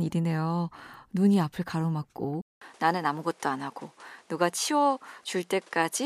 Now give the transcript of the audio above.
일이네요. 눈이 앞을 가로막고 나는 아무것도 안 하고 누가 치워줄 때까지